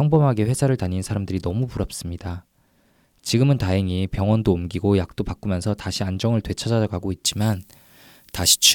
평범하게 회사를 다닌 사람들이 너무 부럽습니다. 지금은 다행히 병원도 옮기고 약도 바꾸면서 다시 안정을 되찾아가고 있지만 다시